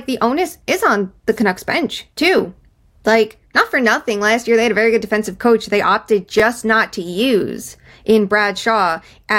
the onus is on the Canucks bench too. Like not for nothing, last year they had a very good defensive coach. They opted just not to use in Brad Shaw